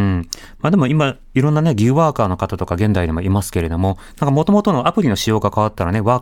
ん。まあ、でも今、いろんなね、ギワーカーの方とか、現代でもいますけれども、なんか、もともとのアプリの仕様が変わったらね、ワー